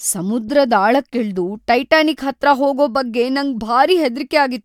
ಸಮುದ್ರದ್‌ ಆಳಕ್ಕಿಳ್ದು ಟೈಟಾನಿಕ್‌ ಹತ್ರ ಹೋಗೋ ಬಗ್ಗೆ ನಂಗ್‌ ಭಾರಿ ಹೆದ್ರಿಕೆ ಆಗಿತ್ತು.